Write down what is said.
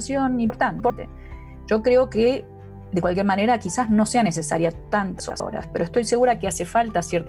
conversación importante. Yo creo que de cualquier manera quizás no sea necesaria tantas horas, pero estoy segura que hace falta cierta